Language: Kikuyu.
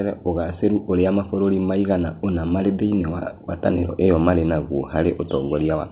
ũgaacĩru ũrĩa mabũrũri maigana ũna marĩ thĩinĩ wa ngwatanĩro ĩyo marĩ naguo harĩ ũtongoria wa